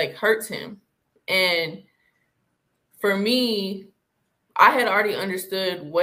like hurts him. And for me, I had already understood way